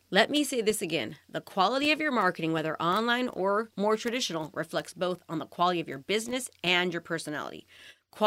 Let me say this again the quality of your marketing, whether online or more traditional, reflects both on the quality of your business and your personality.